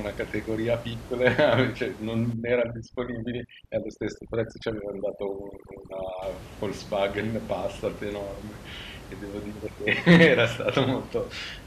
una categoria piccola, cioè non erano disponibili e allo stesso prezzo ci avevano dato un- una Volkswagen Passat enorme e devo dire che era stato molto